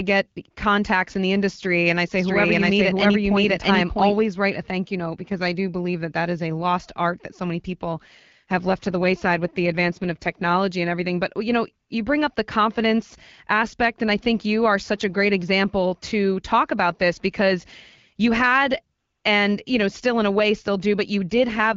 get contacts in the industry. And I say, whoever you meet at any point in time, always write a thank you note because I do believe that that is a lost art that so many people have left to the wayside with the advancement of technology and everything. But, you know, you bring up the confidence aspect. And I think you are such a great example to talk about this because you had and you know still in a way still do but you did have